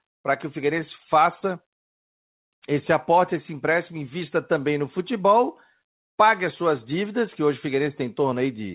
para que o Figueirense faça esse aporte, esse empréstimo, invista também no futebol, pague as suas dívidas, que hoje o Figueirense tem em torno aí de